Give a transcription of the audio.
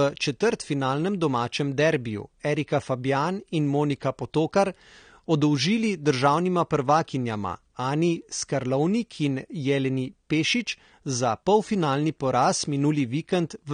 četrtfinalnem domačem derbiju Erika Fabjan in Monika Potokar oddolžili državnima prvakinjama Ani Skarlovnik in Jeleni Pešič za polfinalni poraz minuli vikend v